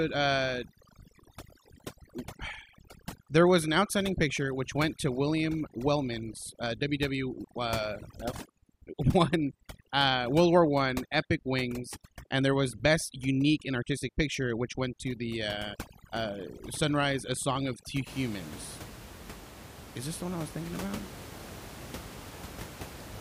Uh, there was an outstanding picture which went to William Wellman's uh, WW uh, F. one uh, World War One, Epic Wings, and there was Best Unique and Artistic Picture, which went to the uh, uh, Sunrise, A Song of Two Humans. Is this the one I was thinking about?